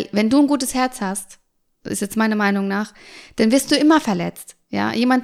wenn du ein gutes Herz hast, ist jetzt meine Meinung nach, dann wirst du immer verletzt. Ja, jemand,